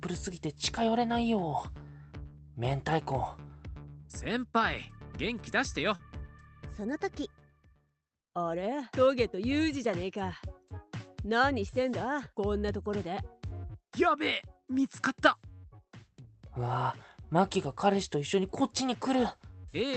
ルすぎて近寄れないよ明太子先輩元気出してよその時あれトゲとユージじゃねえか何してんだこんなところでやべえ見つかったわあマキが彼氏と一緒にこっちに来るえ